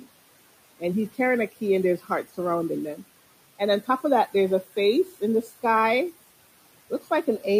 and he's carrying a key and there's hearts surrounding them. And on top of that, there's a face in the sky. Looks like an